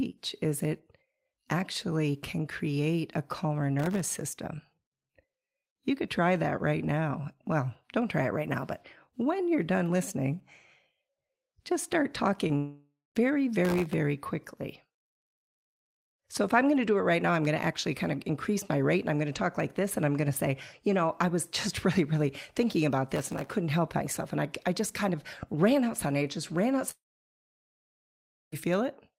speech is it actually can create a calmer nervous system. You could try that right now. Well, don't try it right now, but when you're done listening, just start talking very, very, very quickly. So if I'm going to do it right now, I'm going to actually kind of increase my rate and I'm going to talk like this. And I'm going to say, you know, I was just really, really thinking about this and I couldn't help myself. And I, I just kind of ran outside. I just ran outside feel it?